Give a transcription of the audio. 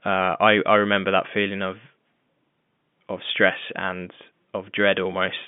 uh, I I remember that feeling of of stress and of dread almost